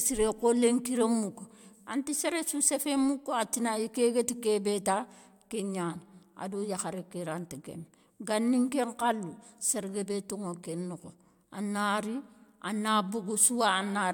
siré kho lénki rémou kou, a nte séré sou séfé mouke, a tina i guéte ké bé ta ké niane. A do yakharé ké rante guéme. Gani nké nkhalou sére guébé toŋo kén nokho. An na ri an na bogue sou an na